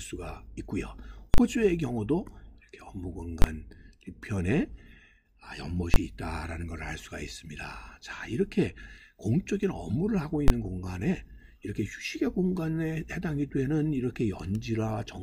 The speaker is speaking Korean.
수가 있고요. 호주의 경우도 이렇게 업무 공간 뒤편에 아, 연못이 있다라는 걸 알 수가 있습니다. 자, 이렇게 공적인 업무를 하고 있는 공간에 이렇게 휴식의 공간에 해당이 되는 이렇게 연지라